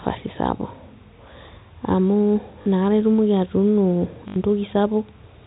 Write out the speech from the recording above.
nafasi sapuk amu inakata itumoki atuuno entoki sapuk